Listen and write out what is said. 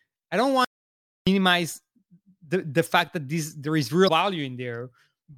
I don't want minimize the the fact that this there is real value in there,